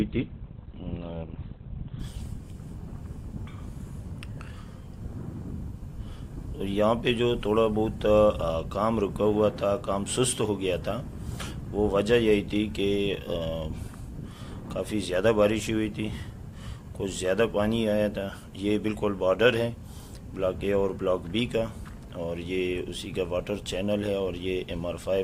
थी यहाँ पे जो थोड़ा बहुत काम रुका हुआ था काम सुस्त हो गया था वो वजह यही थी कि काफ़ी ज़्यादा बारिश हुई थी कुछ ज़्यादा पानी आया था ये बिल्कुल बॉर्डर है ब्लॉक ए और ब्लॉक बी का और ये उसी का वाटर चैनल है और ये एम आर फाइव